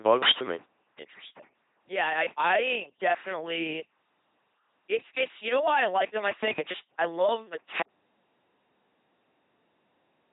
bugs to me. Interesting. Yeah, I I definitely it's it's you know why I liked them. I think I just I love the tech